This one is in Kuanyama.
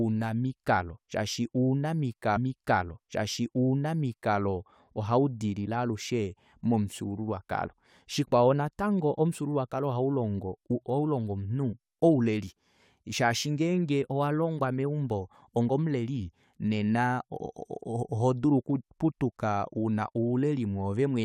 ounamikalo shaashi ounamikalo ohaudilile alushe momufyuululwakalo shikwao natango omufyuululwakalo ohaulongo omunhu ouleli shaashi ngenge owalongwa meumbo onga omuleli nena ohodulu okuputuka una ouleli mwoove mwene